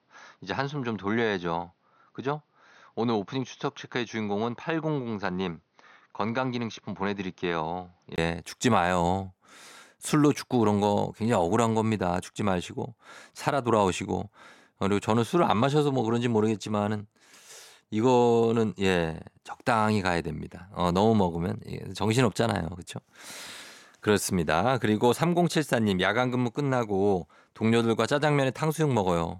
이제 한숨 좀 돌려야죠. 그죠? 오늘 오프닝 추석 체크의 주인공은 8004님. 건강기능식품 보내드릴게요. 예, 죽지 마요. 술로 죽고 그런 거 굉장히 억울한 겁니다. 죽지 마시고. 살아 돌아오시고. 그리고 저는 술을 안 마셔서 뭐 그런지 모르겠지만은 이거는 예 적당히 가야 됩니다. 어, 너무 먹으면 예, 정신 없잖아요, 그렇죠? 그렇습니다. 그리고 3074님 야간 근무 끝나고 동료들과 짜장면에 탕수육 먹어요.